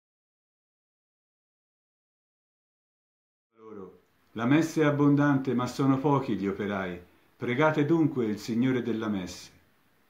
E diceva loro, la messe è abbondante, ma sono pochi gli operai. Pregate dunque il Signore della messe.